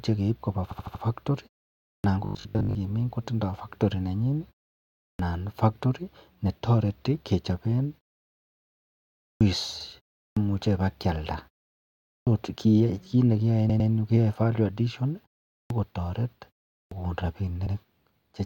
keib koba factory anan ko chito nekimin kotindo factory nenyin anan factory netoreti kechoben juice chemuche bakialda, kiit nekiyoe en yuu keyoe value edition sikotret kokon rabinik